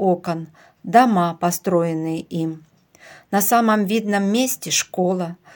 окон, Дома, построенные им. На самом видном месте школа,